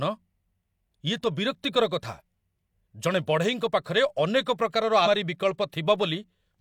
ୟେ ତ ବିରକ୍ତିକର କଥା! ଜଣେ ବଢ଼େଇଙ୍କ ପାଖରେ ଅନେକ ପ୍ରକାରର ଆଲମାରୀ ବିକଳ୍ପ ଥିବ ବୋଲି